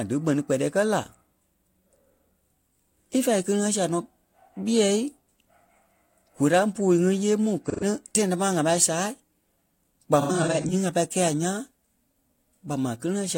dímɛni kpɛtɛɛ kɛ̀ la. Ífa íkili-ŋa sia nɔ́ ɓîɛ kóraŋ puu ŋí yêei mu ni tãi támaa ŋa pâi saa kpaa máŋ ŋa pâi- nyíŋi a pâi kɛ̂i a ńyãa ɓa ma kili-ŋa